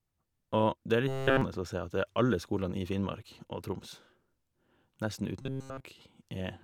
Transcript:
Og det er litt skremmende å se at det alle skolene i Finnmark og Troms nesten uten unntak er